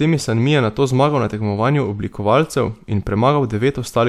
temi sanmi je nato zmagal na tekmovanju oblikovalcev in premagal devet ostalih